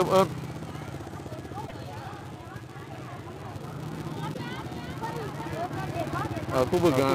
ướp ớt ở khu vực à,